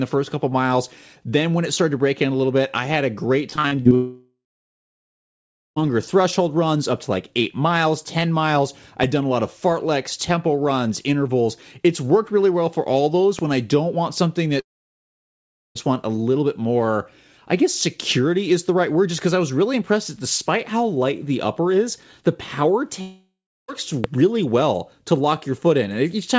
the first couple miles. Then when it started to break in a little bit, I had a great time doing longer threshold runs up to like eight miles, ten miles. I've done a lot of fartleks, tempo runs, intervals. It's worked really well for all those when I don't want something that's just want a little bit more I guess security is the right word just because I was really impressed that despite how light the upper is, the power tape works really well to lock your foot in. And each time